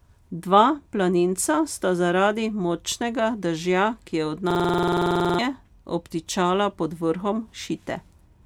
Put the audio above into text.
Dva planinca sta zaradi močnega dežja, ki je odnašal obtičala pod vrhom Šite.